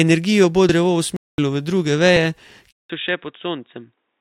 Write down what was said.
Energijo bo drevo usmerilo v druge veje, ki so še pod soncem.